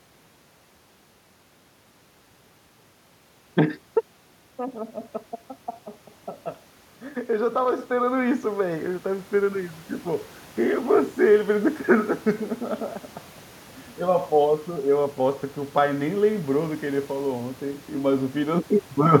Eu já tava esperando isso, velho. Eu já tava esperando isso. Tipo, quem é você? Ele perguntando. Eu aposto, eu aposto que o pai nem lembrou do que ele falou ontem, e- mas o filho lembrou.